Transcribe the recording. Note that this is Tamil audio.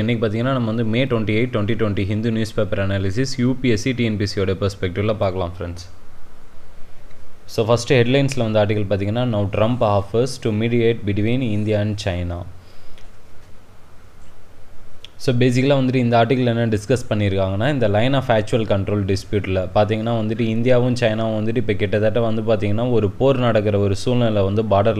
இன்றைக்கி பார்த்தீங்கன்னா நம்ம வந்து May twenty eight twenty twenty Hindu news paper analysis UPSC டிஎன்பிசியோட பெர்ஸ்பெக்டிவில் பார்க்கலாம் ஃப்ரெண்ட்ஸ் ஸோ ஃபஸ்ட்டு ஹெட்லைன்ஸில் வந்து ஆர்டிகல் பார்த்தீங்கன்னா no Trump offers to mediate between India and China so பேசிக்கலாக வந்துட்டு இந்த ஆர்டிக்கில் என்ன டிஸ்கஸ் பண்ணியிருக்காங்கன்னா இந்த லைன் ஆஃப் ஆக்சுவல் கண்ட்ரோல் டிஸ்பியூட்டில் பார்த்தீங்கன்னா வந்துட்டு இந்தியாவும் சைனாவும் வந்துட்டு இப்போ கிட்டத்தட்ட வந்து பார்த்திங்கன்னா ஒரு போர் நடக்கிற ஒரு சூழ்நிலை வந்து பார்டரில்